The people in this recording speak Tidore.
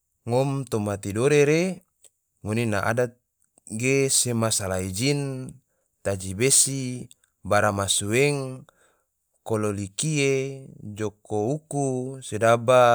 Ngom toma tidore re, ngone na adat ge sea salai jin, taji besi, baramasueng, kololi kie, joko uku, sedaba